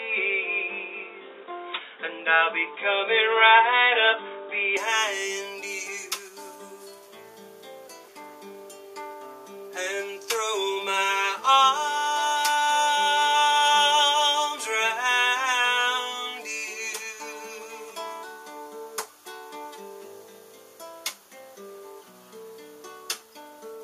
I'll be coming right up behind you and throw my arms around you.